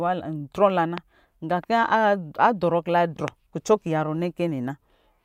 wala ntcɔ la na nga kɔ adɔrɔ kɔ ladrɔ kucɔ kiyarɔ nɛkɛnɛna.